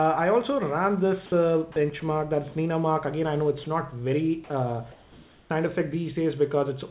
I also ran this uh, benchmark, that's NenaMark. Again, I know it's not very uh, side effect these days because it's